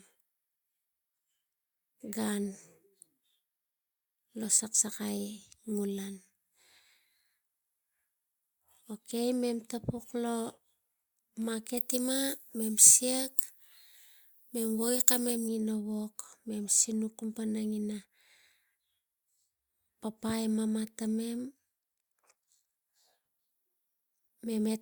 gan lo sasakai ngulen. Okay, mem tapuk lo maket ima, mem siak, mem wogi ina kamem wog, mem sinuk kumana kamem ta papa e mama tamem, mem